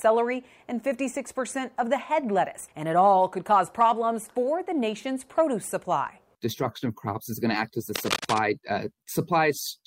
celery and 56% of the head lettuce. And it all could cause problems for the nation's produce supply. Destruction of crops is going to act as a supply uh, supply